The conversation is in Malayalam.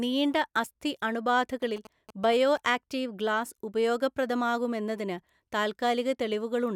നീണ്ട അസ്ഥി അണുബാധകളിൽ ബയോ ആക്റ്റീവ് ഗ്ലാസ് ഉപയോഗപ്രദമാകുമെന്നതിന് താൽക്കാലിക തെളിവുകളുണ്ട്.